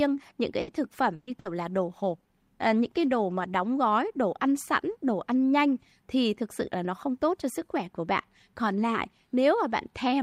kiêng những cái thực phẩm như kiểu là đồ hộp à, những cái đồ mà đóng gói đồ ăn sẵn đồ ăn nhanh thì thực sự là nó không tốt cho sức khỏe của bạn còn lại nếu mà bạn thèm